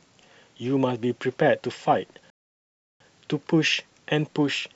you must be prepared to fight to push and push